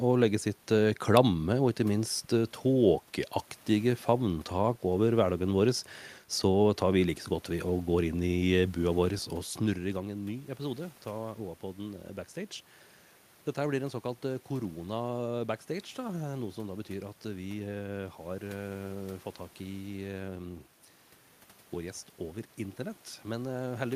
å legge sitt eh, klamme og ikke minst tåkeaktige favntak over hverdagen vår, så tar vi like så godt vi og går inn i bua vår og snurrer i gang en ny episode av oa den Backstage. Dette blir en såkalt korona-backstage, da, noe som da betyr at vi har fått tak i vår gjest over internett. Men